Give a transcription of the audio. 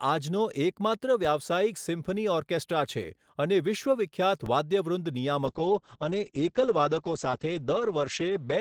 આજનો એકમાત્ર વ્યાવસાયિક સિમ્ફની ઓર્કેસ્ટ્રા છે અને વિશ્વ વિખ્યાત વાદ્યવૃંદ નિયામકો અને એકલવાદકો સાથે દર વર્ષે બે